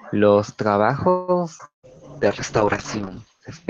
Los trabajos de restauración se